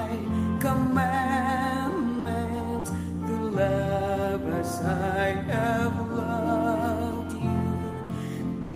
commandment to love as I have loved you.